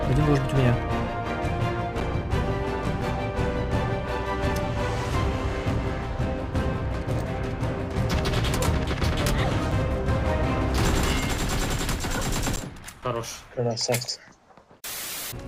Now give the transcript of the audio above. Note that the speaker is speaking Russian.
Один должен быть у меня. zor. Biraz sert.